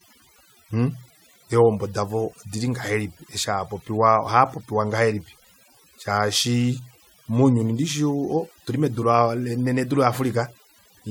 ummhu ehombo davo odili ngahelipi eshi haapopiwa ohaapiwa ngahelipi shaashi muunyuni ndishi ooh otuli medu menenedu la africa